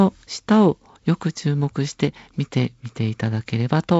の下をよく注目して見てみていただければと